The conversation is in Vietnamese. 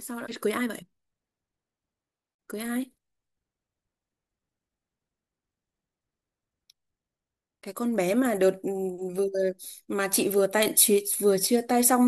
sao lại cưới ai vậy? Cưới ai? Cái con bé mà đợt ừ, vừa mà chị vừa tay chị vừa chia tay xong